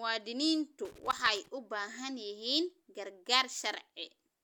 Muwaadiniintu waxay u baahan yihiin gargaar sharci.